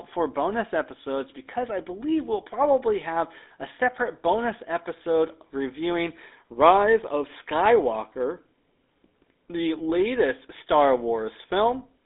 for bonus episodes because I believe we'll probably have a separate bonus episode reviewing Rise of Skywalker the latest Star Wars film.